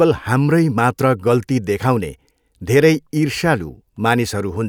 हाम्रै मात्र गल्ती देखाउने धेरै इर्ष्यालु मानिसहरू